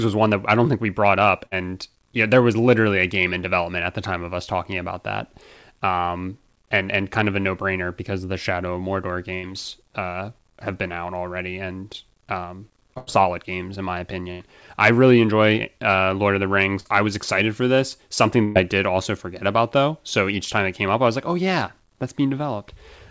was one that I don't think we brought up, and you know, there was literally a game in development at the time of us talking about that, um, and and kind of a no brainer because the Shadow of Mordor games uh, have been out already and um, are solid games in my opinion. I really enjoy uh, Lord of the Rings. I was excited for this, something that I did also forget about though. So each time it came up, I was like, oh yeah, that's being developed.